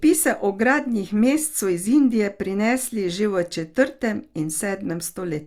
Predpise o gradnji mest so iz Indije prinesli že v četrtem in sedmem stoletju.